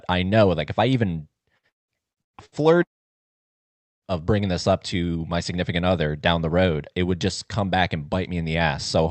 I know. Like if I even flirted of bringing this up to my significant other down the road, it would just come back and bite me in the ass so